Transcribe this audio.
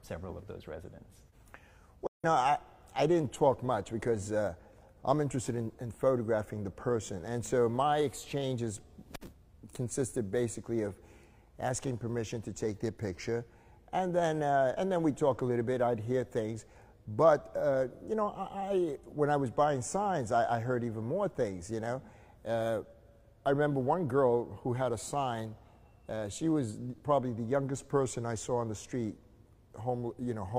several of those residents? Well, know, I, I didn't talk much because uh, I'm interested in, in photographing the person. And so my exchanges consisted basically of asking permission to take their picture, and then, uh, and then we talk a little bit. I'd hear things. But, uh, you know, I, when I was buying signs, I, I heard even more things, you know. Uh, I remember one girl who had a sign. Uh, she was probably the youngest person I saw on the street, home, you know,